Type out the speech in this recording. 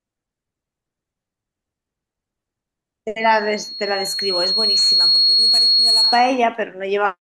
te la, des- te la describo, es buenísima porque es muy parecida a la paella, pero no lleva